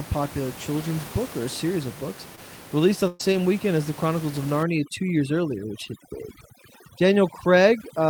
a popular children's book or a series of books, released on the same weekend as the Chronicles of Narnia two years earlier, which hit big. Daniel Craig uh,